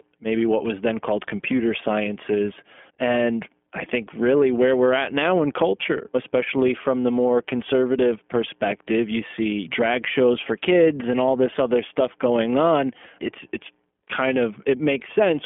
maybe what was then called computer sciences, and I think really where we're at now in culture, especially from the more conservative perspective, you see drag shows for kids and all this other stuff going on. It's it's kind of it makes sense